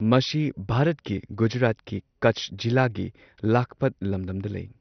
ꯃꯁꯤ ꯚꯥꯔꯠꯀꯤ ꯒꯨꯖꯔꯥꯠꯀꯤ ꯀꯆ ꯖꯤꯂꯥꯒꯤ ꯂꯈꯄꯠ ꯂꯝꯗꯝꯗ ꯂꯩ꯫